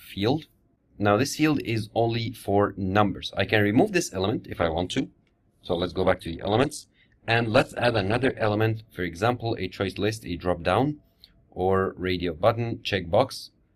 field. Now this field is only for numbers. I can remove this element if I want to. So let's go back to the elements and let's add another element, for example, a choice list, a drop down or radio button, checkbox,